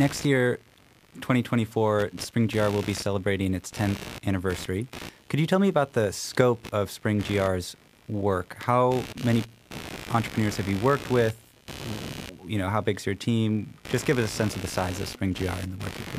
Next year, 2024, Spring GR will be celebrating its 10th anniversary. Could you tell me about the scope of Spring GR's work? How many entrepreneurs have you worked with? You know, how big's your team? Just give us a sense of the size of Spring GR and the work you've